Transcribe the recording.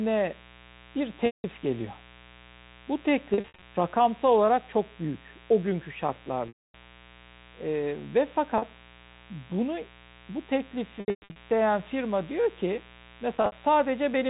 bir teklif geliyor. Bu teklif rakamsal olarak çok büyük o günkü şartlarda e, ve fakat bunu bu teklifi isteyen firma diyor ki mesela sadece